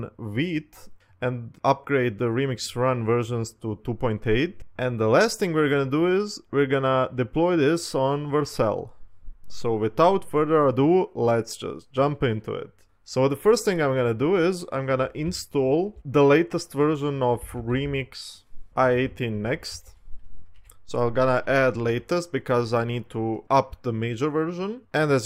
Vite and upgrade the remix run versions to 2.8 and the last thing we're gonna do is we're gonna deploy this on Vercel. So without further ado, let's just jump into it. So the first thing I'm gonna do is I'm gonna install the latest version of Remix i18next. So I'm gonna add latest because I need to up the major version. And as